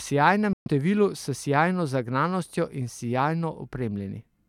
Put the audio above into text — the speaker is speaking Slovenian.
sijajnem številu, s sijajno zagnanostjo in sijajno opremljeni.